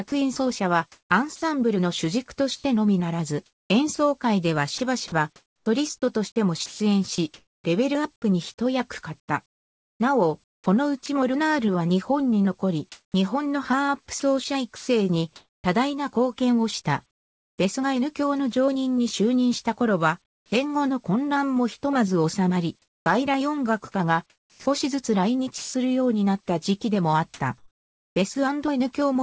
客員奏者は、アンサンブルの主軸としてのみならず、演奏会ではしばしば、ソリストとしても出演し、レベルアップに一役買った。なお、このうちモルナールは日本に残り、日本のハーアップ奏者育成に多大な貢献をした。ベスが N 教の常任に就任した頃は、戦後の混乱もひとまず収まり、外来音楽家が少しずつ来日するようになった時期でもあった。ベス &N 教も